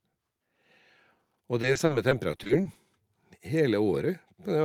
Og det er samme temperaturen hele året på det vatnet.